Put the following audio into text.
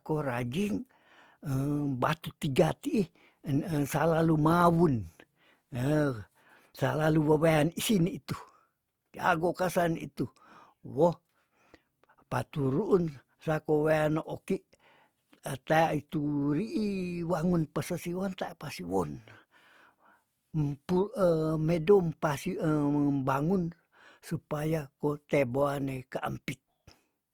rajin batu tiga tiih en eh salalu mawun hehh salalu wewean isinitu jago kasani tu woh paturuun sako wean oki etea itu riih wangun pese siwonta pasiwon empu eh medom pasi em- membangun supaya kote boane ka ampit.